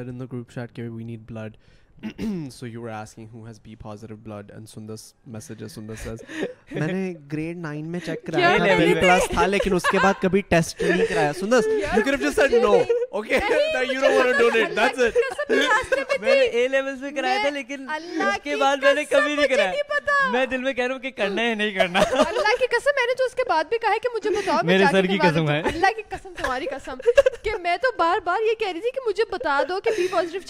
in the group chat, Kerry, we need blood. so you were asking who has B positive blood, and Sundas messages Sundas says, मैंने grade nine में check कराया था B plus था लेकिन उसके बाद कभी test नहीं कराया. Sundar, you could have just said no. Okay that you don't want to donate that's it मैंने ए लेवल्स में कराया था लेकिन उसके बाद मैंने कभी नहीं कराया मैं दिल में कह रहा हूँ कि करना है नहीं करना अल्लाह की कसम मैंने तो उसके बाद भी कहा है कि मुझे बताओ मेरे सर की कसम है अल्लाह की कसम तुम्हारी कसम कि मैं तो बार बार ये कह रही थी कि मुझे बता दो कि बी पॉजिटिव